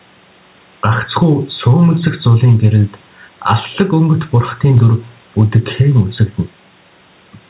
Гагцхүү сүүмэлзэх зулын гэрэлд алтлаг өнгөт бурхдын дүр бүдэгхэн үзэгдэнэ.